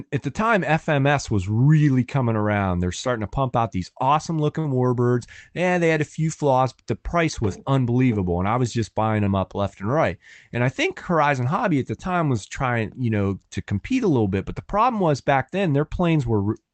at the time, FMS was really coming around. They're starting to pump out these awesome looking warbirds. And they had a few flaws, but the price was unbelievable. And I was just buying them up left and right. And I think Horizon Hobby at the time was trying, you know, to compete a little bit. But the problem was back then, their planes were re-